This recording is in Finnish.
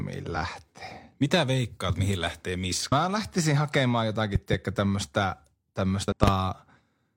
lähtee. Mitä veikkaat, mihin lähtee miska? Mä lähtisin hakemaan jotakin, tiedätkö, tämmöistä, tämmöistä tota,